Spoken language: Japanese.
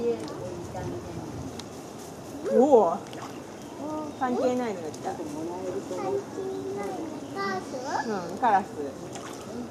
んおお。関係ないのだったうんカラス